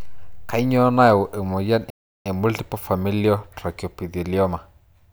Kanyio nayau emoyian e multiple familial trichoepithelioma?